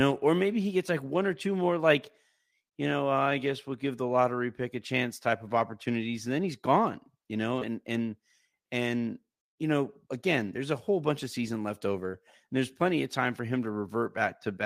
know, or maybe he gets like one or two more, like, you know, uh, I guess we'll give the lottery pick a chance type of opportunities, and then he's gone, you know, and, and, and, you know, again, there's a whole bunch of season left over, and there's plenty of time for him to revert back to